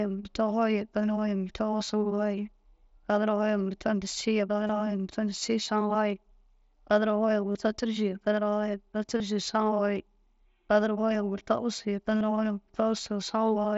ye murta foo kadara foo ye murta foo ye saã foo kadara foo ye murta disii ye kadara foo ye murta disii ye saã foo kadara foo ye murta tûrusu ye kadara foo ye murta tûrusu saã foo kadara foo ye murta ussu kadara foo ye murta ussu saã foo